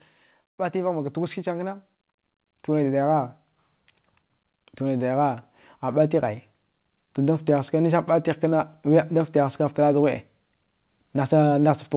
bativaghmga tgwaski sana kna tugni daidayagha, tugni daidayagha, a ɓatigh ani to dan ftawiyah ska nisani ɓatighkna dan ftawiyahska fta laɗ dughuɗe nahcha nahcha fta